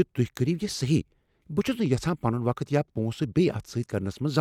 تُہۍ کٔرِیو یِہ صحیح۔ بہٕ چھس نہٕ یژھان پنن وقت یا پونسہٕ بییہٕ اتھ سۭتۍ کرنس منٛز